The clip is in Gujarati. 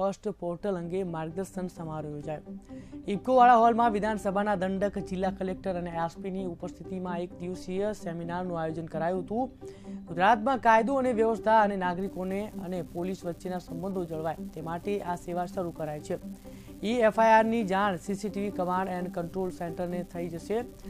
ફર્સ્ટ પોર્ટલ અંગે માર્ગદર્શન સમારોહ યોજાયો ઇફકોવાળા હોલમાં વિધાનસભાના દંડક જિલ્લા કલેક્ટર અને એસપીની ઉપસ્થિતિમાં એક દિવસીય સેમિનારનું આયોજન કરાયું હતું ગુજરાતમાં કાયદો અને વ્યવસ્થા અને નાગરિકોને અને પોલીસ વચ્ચેના સંબંધો જળવાય તે માટે આ સેવા શરૂ કરાય છે ઈ એફઆઈઆરની જાણ સીસીટીવી કમાન્ડ એન્ડ કંટ્રોલ સેન્ટરને થઈ જશે